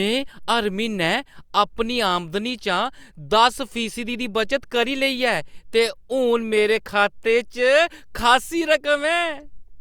मैं हर म्हीनै अपनी आमदनी दा दस फीसदी दी बचत करी लेई ऐ ते हून मेरे खाते च खासी रकम ऐ।